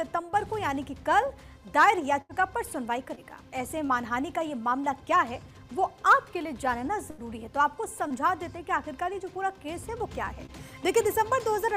सितंबर को यानी कि कल दायर याचिका पर सुनवाई करेगा ऐसे मानहानी का ये मामला क्या है वो आपके लिए जानना जरूरी है तो आपको समझा देते हैं कि आखिरकार ये जो पूरा केस है वो क्या है देखिए दिसंबर